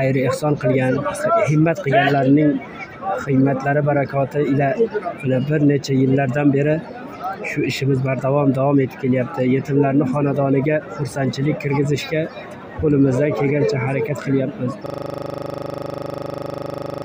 xayr ehson qilgan himmat qilganlarning himmatlari barakoti ila bir necha yillardan beri shu ishimiz bardavom davom etib kelyapti yetimlarni xonadoniga xursandchilik kirgizishga qo'limizdan kelgancha harakat qilyapmiz